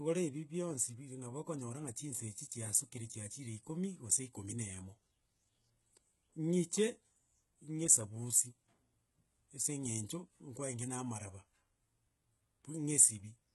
ebi bionsi bi- bi nabo okonyora ng'a chinsa echi chiasukire chiachire ikomi gose ikomi na emo, ng'iche ngeesabusie, ase eng'encho nkwarenge na amaraba, bu ng'esibie,